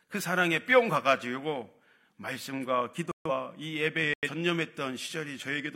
그 사랑에 뿅 가가지고, 말씀과 기도와 이 예배에 전념했던 시절이 저에게도